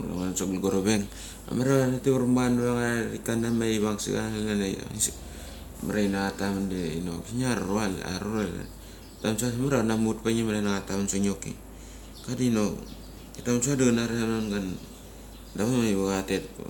raun ura nguait sa gal gua rovek, mamar a va rorek tavar ma cha na va thik a mathi vung sa cha calan a ina mamar athi na chatha tam mun de chin ok gisni aru ra chalan. Taman sa cha ambes mamar a chana muchut pa nge macalan ia katam mun sang nge choki. Ka dini chok ngia tamun sa cha da chanari ana tha mun glan. Da chok ma chivi cha tet